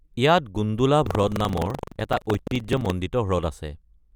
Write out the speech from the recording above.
ইয়াত গুণ্ডোলাভ হ্ৰদ নামৰ এটা ঐতিহ্যমণ্ডিত হ্ৰদ আছে।